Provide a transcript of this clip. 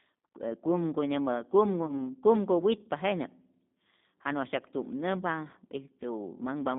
je kumkunyämä kumku kumku witpa jenä, janu'sya'k tu'mnämpa, ijtu manhpamä